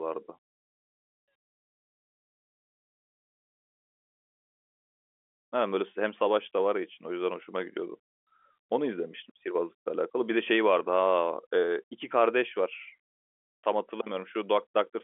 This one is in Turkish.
yapıyorlardı. Yani böyle hem savaş da var ya için o yüzden hoşuma gidiyordu. Onu izlemiştim sihirbazlıkla alakalı. Bir de şey vardı ha e, iki kardeş var. Tam hatırlamıyorum şu Doc- Doctor